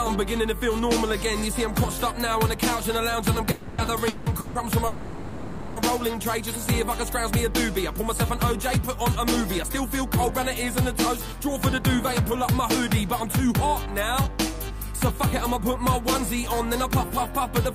I'm beginning to feel normal again You see I'm crossed up now on the couch in the lounge And I'm gathering crumbs from a rolling tray Just to see if I can scrounge me a doobie I pull myself an OJ, put on a movie I still feel cold ran it ears and the toes Draw for the duvet and pull up my hoodie But I'm too hot now so fuck it, I'ma put my onesie on Then I puff, puff, puff But the